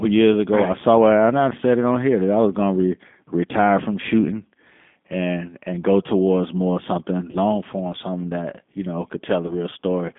years ago, right. I saw it, and I said it on here that I was gonna re- retire from shooting and and go towards more something long form, something that you know could tell real story,